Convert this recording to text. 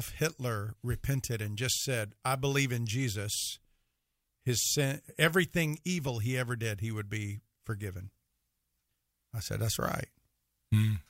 Hitler repented and just said, "I believe in Jesus," his sin, everything evil he ever did, he would be forgiven. I said, "That's right." Mm.